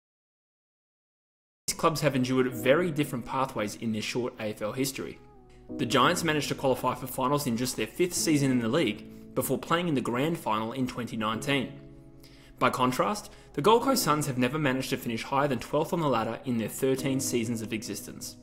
these clubs have endured very different pathways in their short AFL history. The Giants managed to qualify for finals in just their fifth season in the league before playing in the grand final in 2019. By contrast, the Gold Coast Suns have never managed to finish higher than 12th on the ladder in their 13 seasons of existence.